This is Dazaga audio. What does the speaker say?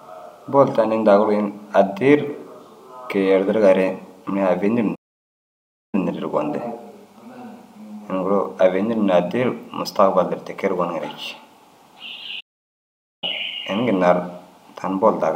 Bol tani ini daguruu înni? Addii ru ke- i yerdirigare mire avenir nir. nir ru gonirde ini guru avenir nu addii ru mustaglabal lu ru ti kee ru goniŋire cii. ini ginna ru tan bol dagir.